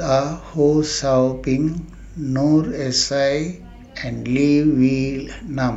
Are Ho SOU Ping Noor S I and Lee Wee Nam